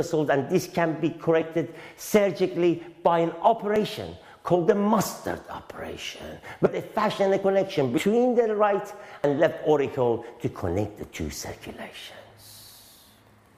vessels and this can be corrected surgically by an operation called the mustard operation, where they fashion a connection between the right and left auricle to connect the two circulations.